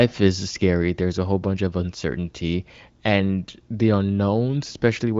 is scary, there's a whole bunch of uncertainty, and the unknowns, especially what